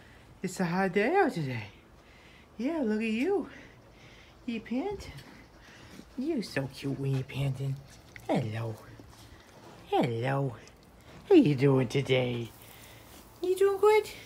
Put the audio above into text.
It's a hot day out today. Yeah, look at you. You panting. You so cute when you panting. Hello. Hello. How you doing today? You doing good?